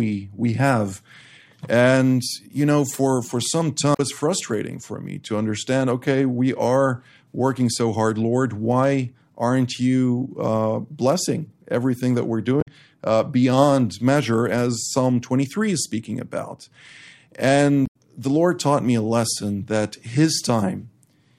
we we have and you know for for some time was frustrating for me to understand okay we are working so hard lord why aren't you uh, blessing everything that we're doing uh, beyond measure as psalm 23 is speaking about and the lord taught me a lesson that his time